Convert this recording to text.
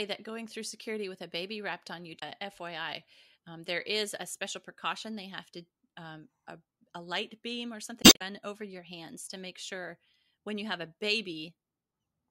that going through security with a baby wrapped on you, uh, FYI, um, there is a special precaution they have to um, a, a light beam or something run over your hands to make sure when you have a baby